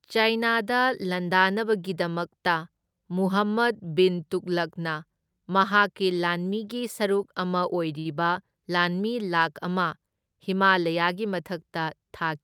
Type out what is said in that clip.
ꯆꯥꯏꯅꯥꯗ ꯂꯥꯟꯗꯥꯅꯕꯒꯤꯗꯃꯛꯇ, ꯃꯨꯍꯝꯃꯗ ꯕꯤꯟ ꯇꯨꯒꯂꯛꯅ ꯃꯍꯥꯛꯀꯤ ꯂꯥꯟꯃꯤꯒꯤ ꯁꯔꯨꯛ ꯑꯃ ꯑꯣꯏꯔꯤꯕ ꯂꯥꯟꯃꯤ ꯂꯥꯛ ꯑꯃ ꯍꯤꯃꯥꯂꯌꯥꯒꯤ ꯃꯊꯛꯇ ꯊꯥꯈꯤ꯫